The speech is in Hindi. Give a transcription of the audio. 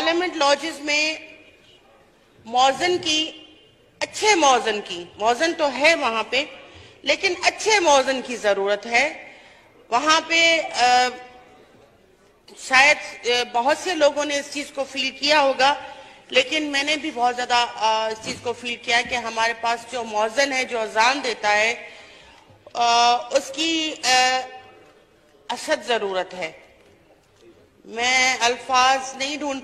पार्लियामेंट लॉजेस में मौजन की अच्छे मौजन की मौजन तो है वहाँ पे लेकिन अच्छे मौजन की ज़रूरत है वहाँ पे आ, शायद बहुत से लोगों ने इस चीज़ को फील किया होगा लेकिन मैंने भी बहुत ज़्यादा इस चीज़ को फील किया कि हमारे पास जो मौजन है जो अजान देता है आ, उसकी असद ज़रूरत है मैं अल्फाज नहीं ढूंढ